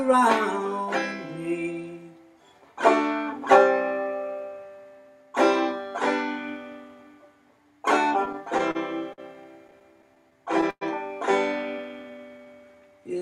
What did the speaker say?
around me. Is